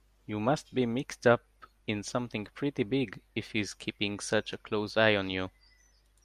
You must be mixed up in something pretty big if he's keeping such a close eye on you.